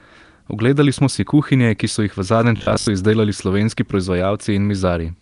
Ogledali smo si kuhinje, ki so jih v zadnjem času izdelali slovenski proizvajalci in mizarji.